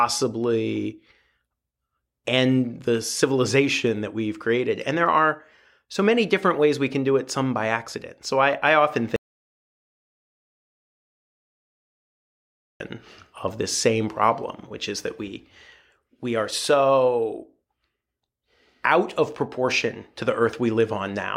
possibly and the civilization that we've created. And there are so many different ways we can do it, some by accident. So I, I often think version of this same problem, which is that we we are so out of proportion to the earth we live on now.